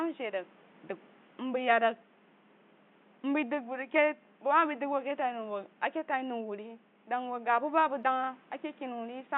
nəma she rig amdəg mbəi yek rig mbəi dəng kei bəng ma bəi dəng ɓng rig bəng ma bəi dəjg wuh rig ke tai nou ri dau gabuba bəng dəng a ke keni wun ri